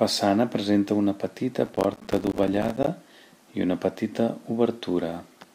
façana presenta una petita porta dovellada i una petita obertura.